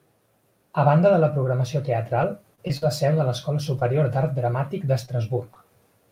A banda de la programació teatral, és la seu de l'Escola Superior d'Art Dramàtic d'Estrasburg.